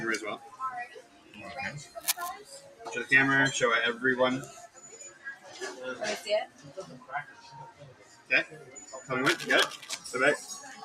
as well. Show the camera. Show everyone see it. Okay. Tell me when. You got it? Sit back.